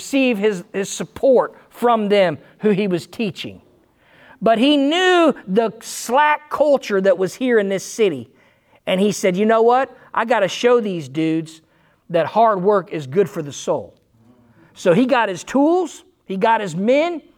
receive his, his support from them who he was teaching. But he knew the slack culture that was here in this city. And he said, You know what? I got to show these dudes that hard work is good for the soul. So he got his tools, he got his men,